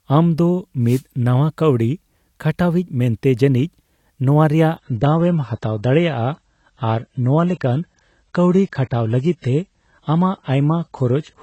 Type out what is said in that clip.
ᱟᱢ ᱫᱚ ᱢᱤᱫ ᱱᱟᱣᱟ ᱠᱟᱣᱰᱤ ᱠᱷᱟᱴᱟᱣᱤᱡ ᱢᱮᱱᱛᱮ ᱡᱟᱹᱱᱤᱡ ᱱᱚᱣᱟ ᱨᱮᱭᱟᱜ ᱫᱟᱣ ᱮᱢ ᱦᱟᱛᱟᱣ ᱫᱟᱲᱮᱭᱟᱜᱼᱟ, ᱟᱨ ᱱᱚᱣᱟ ᱞᱮᱠᱟᱱ ᱠᱟᱣᱰᱤ ᱠᱷᱟᱴᱟᱣ ᱞᱟᱹᱜᱤᱫ ᱛᱮ ᱟᱢᱟᱜ ᱟᱭᱢᱟ ᱠᱷᱚᱨᱚᱪ